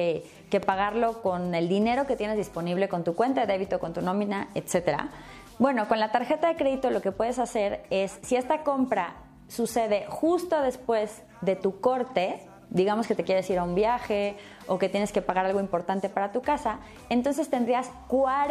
que, que pagarlo con el dinero que tienes disponible, con tu cuenta de débito, con tu nómina, etcétera, bueno, con la tarjeta de crédito lo que puedes hacer es, si esta compra sucede justo después de tu corte, digamos que te quieres ir a un viaje o que tienes que pagar algo importante para tu casa, entonces tendrías